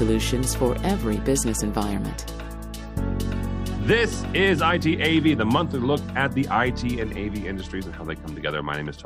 solutions for every business environment. This is ITAV, the monthly look at the IT and AV industries and how they come together. My name is Tim